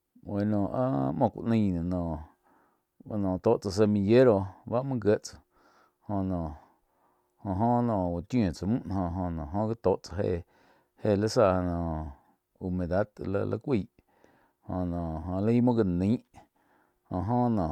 Bueno áh muo ku nain doh noh tó tsah semillero báh muo ngie tsáh joh noh, joh oh úh chiu tsá mü joh-joh óh wi tó tsá héh li záh noh humedad li cuaí jo noh laí muo já naí jo-jo noh